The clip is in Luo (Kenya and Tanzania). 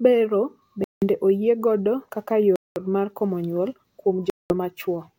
bero bende oyie godo kaka yoo mar komo nyuol kuom joma chwo.